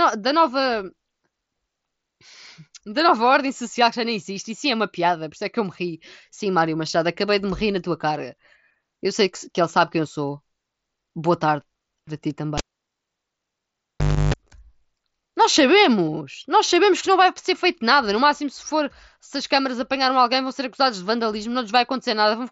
da, da nova da nova ordem social que já nem existe. E sim, é uma piada, por isso é que eu me ri. Sim, Mário Machado, acabei de me rir na tua cara. Eu sei que, que ele sabe quem eu sou. Boa tarde para ti também. nós sabemos, nós sabemos que não vai ser feito nada. No máximo, se for, se as câmaras apanharam alguém, vão ser acusados de vandalismo, não lhes vai acontecer nada, vão